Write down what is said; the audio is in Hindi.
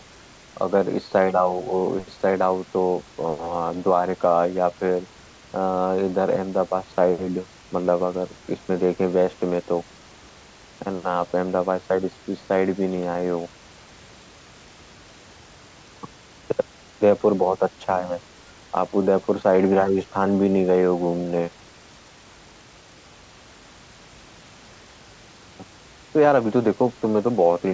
अगर इस साइड आओ ओ, इस साइड आओ तो अ, द्वारका या फिर अ, इधर अहमदाबाद साइड मतलब अगर इसमें देखें वेस्ट में तो है ना आप अहमदाबाद साइड इस साइड भी नहीं आए हो उदयपुर बहुत अच्छा है आप उदयपुर साइड भी राजस्थान भी नहीं गए हो घूमने तो यार अभी तो देखो तुम्हें तो बहुत